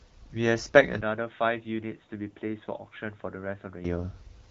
we expect another five units to be placed for auction for the rest of the year